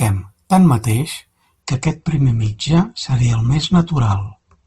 tanmateix, que aquest primer mitjà seria el més natural.